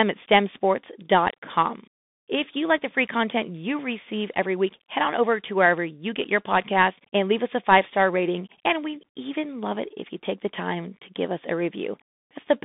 at stemsports.com. If you like the free content you receive every week, head on over to wherever you get your podcast and leave us a five star rating. And we even love it if you take the time to give us a review. That's the